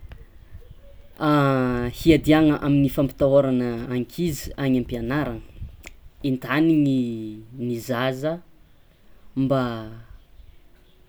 hiadiàgna amin'ny fampitahorana ankizy any am-pianarana entaniny ny zaza mba